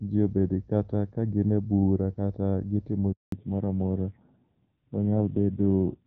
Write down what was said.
jii obede kata ka gin e bura kata gitimo tich mora amora. Wanyal bedo